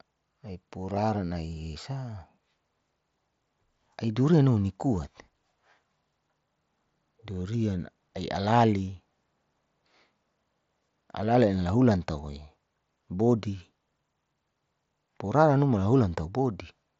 ai puraran ai esa, ai durian nu nikut, ai alali, alali aina lahulan tawoi bodi poraran numa nahulan tabodi,